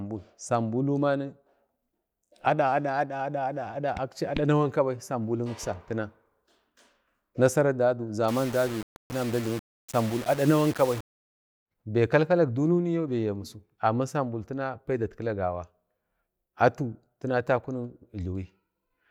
sambul, sambulu man ada-ada-ada akchi ada nawanka bai sambuluk ibsa tina nasara dadu zaman dadu tina sambul ada nawanka bai be kalkala dik bai ya musa amma sambul lina paidatkila gawa atu tina ata kunik jliwi,